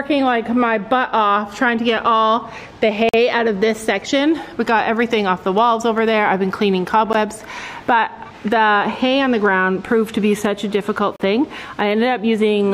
working like my butt off trying to get all the hay out of this section? We got everything off the walls over there. I've been cleaning cobwebs, but the hay on the ground proved to be such a difficult thing. I ended up using